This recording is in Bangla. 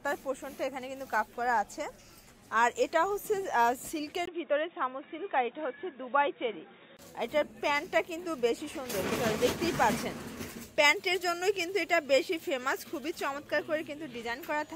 হাতার পোষণটা এখানে কিন্তু কাপ করা আছে আর এটা হচ্ছে সিল্কের ভিতরে সামো সিল্ক আর এটা হচ্ছে দুবাই চেরি এটার প্যান্টটা কিন্তু বেশি সুন্দর দেখতেই পাচ্ছেন প্যান্টের জন্য কিন্তু এটা বেশি ফেমাস খুবই চমৎকার করে কিন্তু ডিজাইন করা